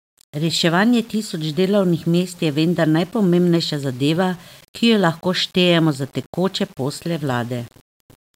Reševanje tisoč delovnih mest je vendar najpomembnejša zadeva, ki jo lahko štejemo za tekoče posle vlade.